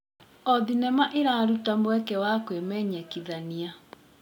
O thenema ĩraruta mweke wa kwĩmenyekithania.